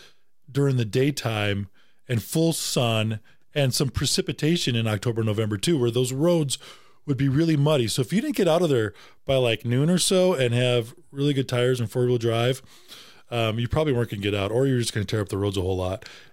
during the daytime and full sun and some precipitation in October, November too, where those roads would be really muddy. So if you didn't get out of there by like noon or so and have really good tires and four wheel drive, um, you probably weren't going to get out, or you're just going to tear up the roads a whole lot.